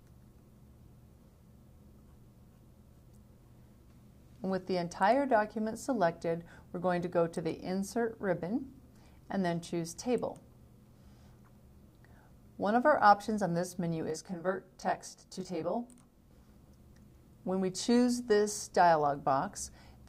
And with the entire document selected, we're going to go to the Insert ribbon and then choose Table. One of our options on this menu is Convert Text to Table. When we choose this dialog box,